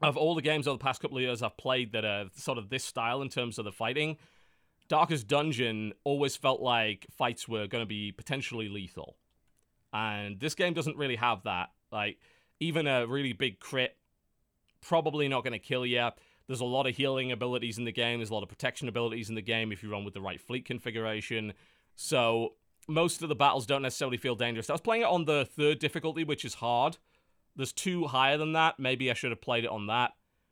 of all the games over the past couple of years I've played that are sort of this style in terms of the fighting, Darkest Dungeon always felt like fights were going to be potentially lethal. And this game doesn't really have that. Like, even a really big crit, probably not going to kill you. There's a lot of healing abilities in the game, there's a lot of protection abilities in the game if you run with the right fleet configuration. So, most of the battles don't necessarily feel dangerous. I was playing it on the third difficulty, which is hard. There's two higher than that. Maybe I should have played it on that.